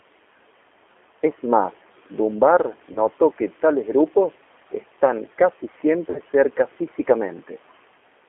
Es más, Dunbar notó que tales grupos están casi siempre cerca físicamente.